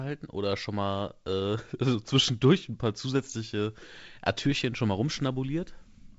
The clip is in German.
oder schon mal äh, so zwischendurch ein paar zusätzliche Artürchen schon mal rumschnabuliert?